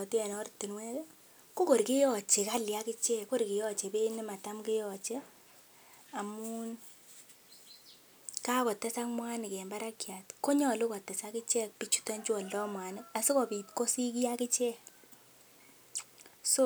en oratinwek kogor keyoche kali ak ichek kor keyoche beit nemacham keyoche amun kagotesak mwanik en barak konyolu kotes ak ichek bichuto chu oldo mwanik asikobit kosich kiy ak ichek. So,